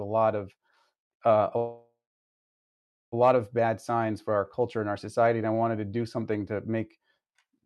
a lot of uh, a lot of bad signs for our culture and our society, and I wanted to do something to make